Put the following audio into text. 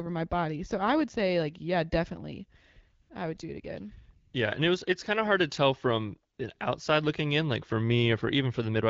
over my body. So I would say like, yeah, definitely I would do it again. Yeah. And it was, it's kind of hard to tell from an outside looking in, like for me or for even for the midwives